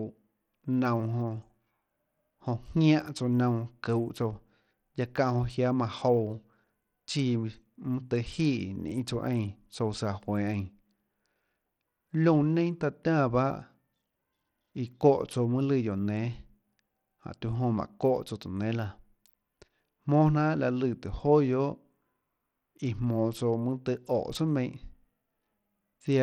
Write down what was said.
naunã jonã jonã jñiáhã tsouã naunã çuuhå tsouã guiaâ çáhã jonã jiáâ manã jouã chíã mønâ tøhê jiè ninê tsouã eínã tsouã søã aã juenhå eínã liónã nenâ taã tiánã bahâ iã çóhå tsouã mønâ lùã guióå nénâ jánhå tiuã jonã mánhå çóhã tsouã tøhê nénâ laã jmónà jnanhà laê lùã tøhê joà guiohà iã jmonå tsouã mønâ tøhê óhå tsùà meinhâ ziaã